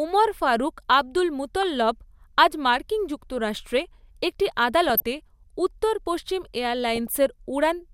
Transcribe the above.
Umar Farouk Abdulmutallab আজ মার্কিন যুক্তরাষ্ট্রে একটি আদালতে উত্তরপশ্চিম এয়ারলাইন্সের উড়ান